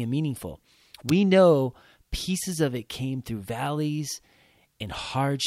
and meaningful, we know pieces of it came through valleys and hardship